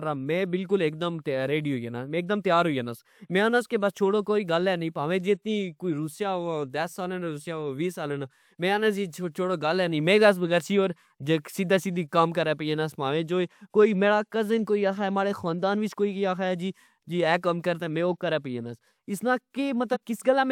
کرنا میں بلکل اک دم ریڈی ہوئی جانا میں اک دم تیار ہوئی جاناس میں آناس کہ چھوڑو بس کوئی گل نئی پاویں جتنی کوئی رسیا ہو دس سالہ نا ہو وی سالہ نا ہو میں آکھنا جی چھوڑو کوئی گل نئی میں گچھی اور سدا سدا کم کرہ پی اے ناس پاوے جوئے کوئی میرا کزن آکھہ ماڑے خاندان وچ کوئی آکھہ جی اہہ کم کر تہ میں او کم کرہ پئی جانا۔ اسنا کہ مطلب کس گلہ میں